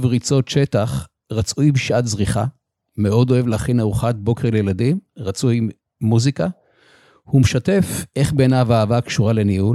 ריצות שטח, רצוי בשעת זריחה, מאוד אוהב להכין ארוחת בוקר לילדים, רצוי עם מוזיקה. הוא משתף איך בעיניו האהבה קשורה לניהול,